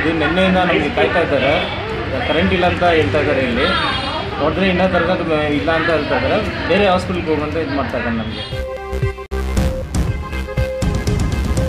ನಿನ್ನೆಯಿಂದ ನಮಗೆ ಕಾಯ್ತಾ ಇದ್ದಾರೆ ಕರೆಂಟ್ ಇಲ್ಲ ಅಂತ ಹೇಳ್ತಾ ಇದ್ದಾರೆ ಇಲ್ಲಿ ನೋಡಿದ್ರೆ ಇನ್ನೂ ತರಗತಿ ಇಲ್ಲ ಅಂತ ಹೇಳ್ತಾ ಇದ್ದಾರೆ ಬೇರೆ ಹಾಸ್ಪಿಟ್ಲಿಗೆ ಹೋಗುವಂತ ಇದು ಮಾಡ್ತಾ ಇದ್ದಾರೆ ನಮಗೆ